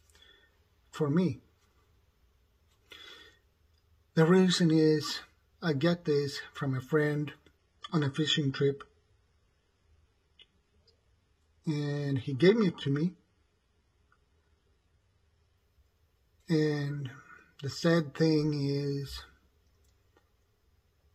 for me? The reason is I get this from a friend on a fishing trip and he gave it to me and the sad thing is